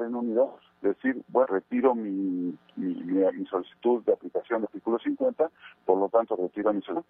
Reino Unido, decir, bueno, retiro mi, solicitud de aplicación artículo 50, por lo tanto retiro mi